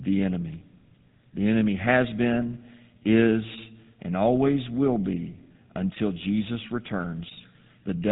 the enemy. The enemy has been, is, and always will be until Jesus returns the